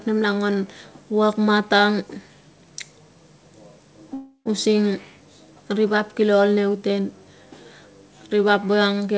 nem la nguan vuak malang using ri vap kilo ol nei tgen rivap voiang kilo